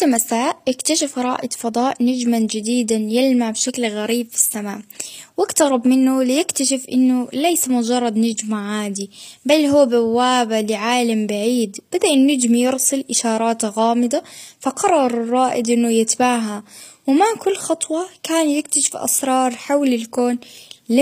مساء إكتشف رائد فضاء نجما جديدا يلمع بشكل غريب في السماء، وإقترب منه ليكتشف إنه ليس مجرد نجم عادي، بل هو بوابة لعالم بعيد، بدأ النجم يرسل إشارات غامضة ،فقرر الرائد إنه يتبعها، ومع كل خطوة كان يكتشف أسرار حول الكون لم